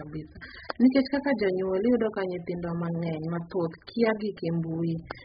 kabisa . Nikech kaka janyuol iyudo ka nyithindwa mang'eny mathoth kia gige mbui.